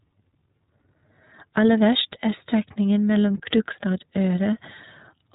Aller verst er strekningen mellom Krokstadøra